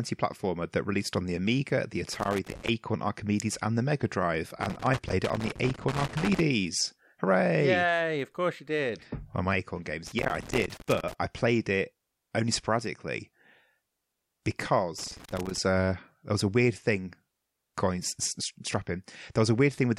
platformer that released on the Amiga, the Atari, the Acorn Archimedes, and the Mega Drive, and I played it on the Acorn Archimedes. Hooray! Yay, of course you did. On my Acorn games. Yeah, I did, but I played it only sporadically, because there was a there was a weird thing. Coins strapping. There was a weird thing with